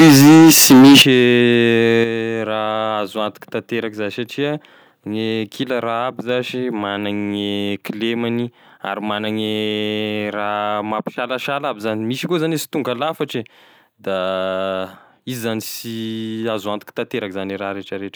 izy sy misy e raha azo antoky tanteraky za satria gne kila raha aby zash magnany gne kilemany ary magnany gne raha mampisalasala aby zany misy koa zany e sy tonga lafatry e, da izy zany sy azo antoky tanteraky zany e raha retraretra